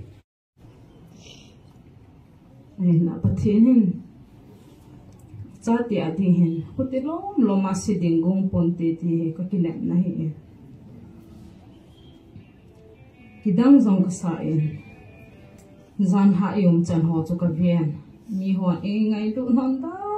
hình là bát thiên hình cha tiệt thì hình có thể lắm lo mà xí đình gông pon tiệt thì có kỹ năng này kỹ năng giống cái sai zan hạ yom chan ho cho cái viên mi ho anh ngay tụ non đó